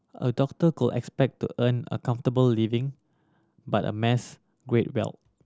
a doctor could expect to earn a comfortable living but a amass great wealth